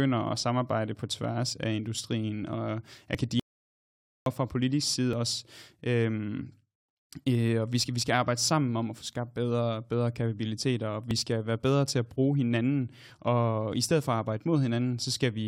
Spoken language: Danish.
at samarbejde på tværs af industrien og akademia, og fra politisk side også. Øh, Øh, og vi skal, vi skal arbejde sammen om at få skabt bedre, bedre kapabiliteter, og vi skal være bedre til at bruge hinanden. Og i stedet for at arbejde mod hinanden, så skal